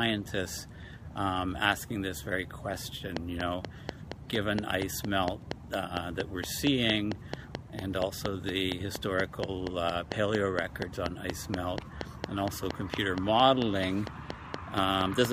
scientists um, asking this very question. You know, given ice melt uh, that we're seeing, and also the historical uh, paleo records on ice melt, and also computer modeling. Um, does